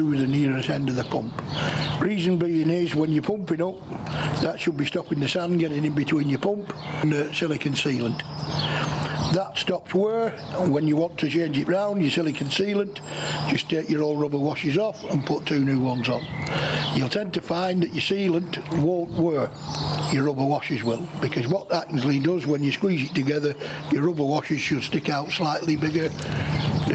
to the nearest end of the pump. Reason being is when you're pumping up, that should be stopping the sand getting in between your pump and the silicone sealant. That stops wear when you want to change it round, your silicone sealant, just take your old rubber washes off and put two new ones on. You'll tend to find that your sealant won't wear, your rubber washes will, because what actually does when you squeeze it together, your rubber washes should stick out slightly bigger than